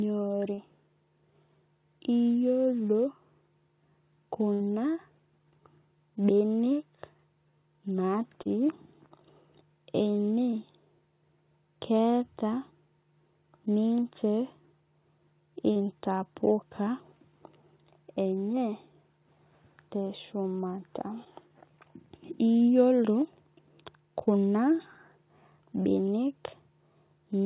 kenyorii. Iyiolo kuna benek natii ene keeta ninche intapuka enye teshumata. Iyiolo kuna benek